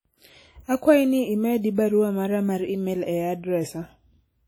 akwayi ni imedi barua mara mar email e adresa